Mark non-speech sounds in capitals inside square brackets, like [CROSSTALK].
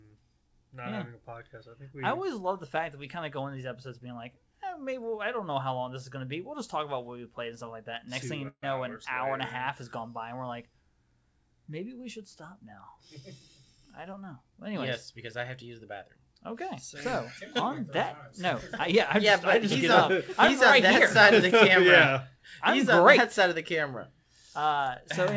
not Yeah. having a podcast, I think we. I always love the fact that we kind of go in these episodes being like, maybe we'll, I don't know how long this is going to be. We'll just talk about what we played and stuff like that. Next Two thing you know, an hour and a half has gone by, and we're like, maybe we should stop now. [LAUGHS] I don't know. Anyway, yes, because I have to use the bathroom. okay. So, [LAUGHS] on that no, I, yeah, I yeah, but just he's get on, up. I'm on right that here. side of the [LAUGHS] camera. I'm He's on that side of the camera. Uh, so,